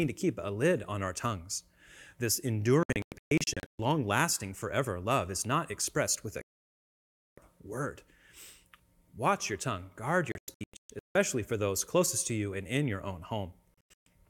need to keep a lid on our tongues. This enduring, patient, long lasting, forever love is not expressed with a word. Watch your tongue, guard your speech, especially for those closest to you and in your own home.